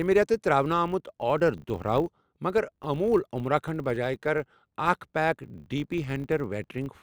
ییٚمہِ رٮ۪تہٕ ترٛاونہٕ آمُت آرڈر دۄہراو مگر اموٗل امرا کھنٛڈ بجایہ کر اکھ پیک ڈی پی ہینٛٹر ویٹرِنگ